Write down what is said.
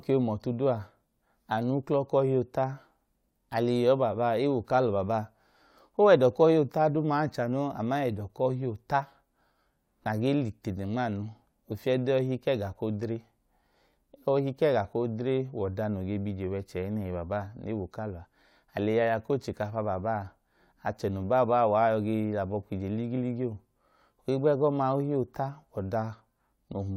hum ọtu duu a, anu wẹ uklọ ku ọhi oota. A lẹ eyi yẹ ọọ baa baa, ewo ku alọ baa baa, o wẹ ẹdọ ku ọhi oota duuma ancha noo, ama ẹdọ ku ọhi nẹ a ge lẹ itene nma anu. Ofiyẹ duu, ipu ẹga ku odre. Ọhi ku ẹga ku odre wẹ ọda noo ge bi ije wa ẹchẹ baa baa, ipu ewo kalọ. A leyi yẹ aya ku ochikapa baa baa, achẹ noo baa bọọ a, uwa yọ ge lẹ abọ kwu ije ligiligi oo. Ọma ya nẹ ọhi oota wẹ ọda noo hum